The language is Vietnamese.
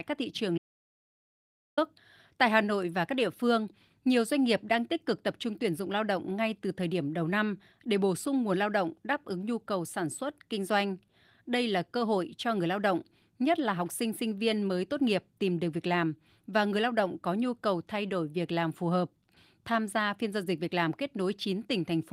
các thị trường nước. Tại Hà Nội và các địa phương, nhiều doanh nghiệp đang tích cực tập trung tuyển dụng lao động ngay từ thời điểm đầu năm để bổ sung nguồn lao động đáp ứng nhu cầu sản xuất, kinh doanh. Đây là cơ hội cho người lao động, nhất là học sinh sinh viên mới tốt nghiệp tìm được việc làm và người lao động có nhu cầu thay đổi việc làm phù hợp. Tham gia phiên giao dịch việc làm kết nối 9 tỉnh thành